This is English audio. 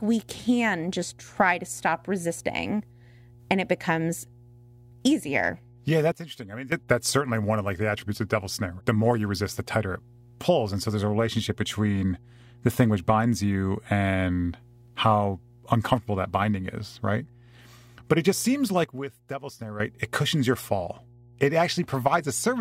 we can just try to stop resisting and it becomes easier. Yeah, that's interesting. I mean, that's certainly one of like the attributes of Devil's Snare. The more you resist, the tighter it pulls. And so there's a relationship between the thing which binds you and how uncomfortable that binding is, right? But it just seems like with Devil's Snare, right, it cushions your fall. It actually provides a service